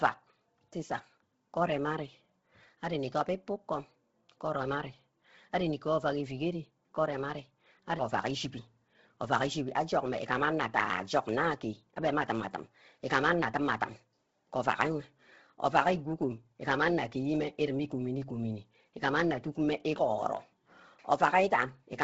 ovack ntisa ke orem arear ari nni-idop ipor ukum ke orem araer ari runi gwe ovack enigare ke orem area ari ovack ishibi ovack ishibi ahug mmeh igamah anor adia nna agee abe mmeh nna adin adim igam anor adim adim ke ovack enwe ovack igwa ugum igam anor agemeh ke igomoni-iomomi, igam onor aduck mme igohoro ovack idan igam